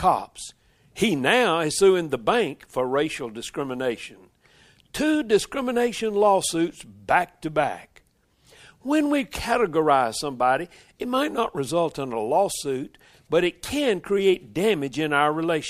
cops. He now is suing the bank for racial discrimination. Two discrimination lawsuits back to back. When we categorize somebody, it might not result in a lawsuit, but it can create damage in our